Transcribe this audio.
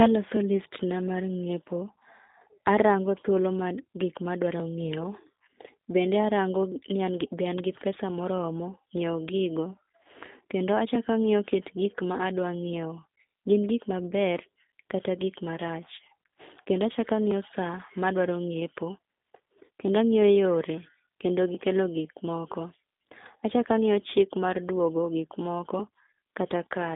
Kaloso list na mar ngiepo, arango thuolo mar gik madwaro ngiew, bende arango ni be an gi pesa moromo nyiew gigo, kendo achako angiyo kit gikma adwa ngiew, gin gik maber kata gik marach. Kendo achak angiyo saa madwaro ngiepo, kendo angiyo yore kendo gi kelo gik moko . Achak angiyo chik mar duogo gik moko kata kara.